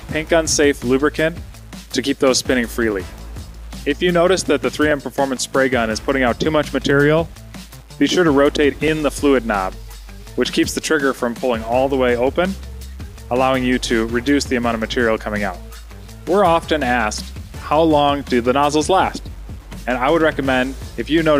pink unsafe lubricant to keep those spinning freely. If you notice that the 3M Performance spray gun is putting out too much material, be sure to rotate in the fluid knob which keeps the trigger from pulling all the way open, allowing you to reduce the amount of material coming out. We're often asked, how long do the nozzles last? And I would recommend if you